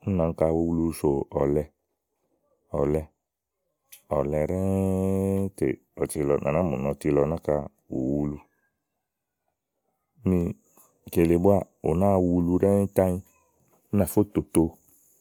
únà áŋka ɖiɖi áwa sò ɔ̀lɛ, ɔlɛ, ɔ̀lɛ ɖɛ́ɛ, tè à nàáa mù ni ɔti lɔ náka, ù wulu úni kele búáà ù nàáa wulu ɖɛ́ɛ to ányi ú nà fó toto,